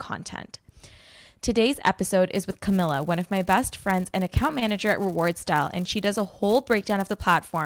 content. Today's episode is with Camilla, one of my best friends and account manager at Reward Style, and she does a whole breakdown of the platform,